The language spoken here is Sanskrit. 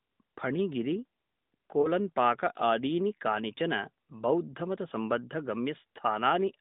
फणिगिरि, कोलन्पाक आदीनि कानिचन बौद्धमतसम्बद्धगम्यस्थानानि